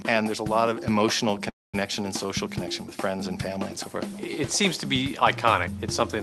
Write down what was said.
And there's a lot of emotional connection and social connection with friends and family and so forth. It seems to be iconic. It's something